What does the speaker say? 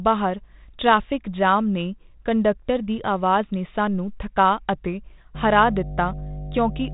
ਬਾਹਰ traffic jam ਨੇ conductor ਦੀ ਆਵਾਜ਼ ਨੇ ਸਾਨੂੰ ਥੱਕਾ ਅਤੇ ਹਰਾ ਦਿੱਤਾ ਕਿਉਂਕਿ